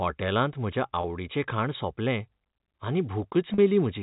हॉटेलांत म्हज्या आवडीचें खाण सोंपलें आनी भूकच मेली म्हजी.